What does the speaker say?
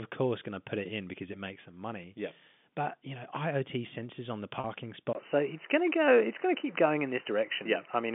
of course going to put it in because it makes them money. Yeah. But you know, IoT sensors on the parking spot, so it's going to go. It's going to keep going in this direction. Yeah. I mean,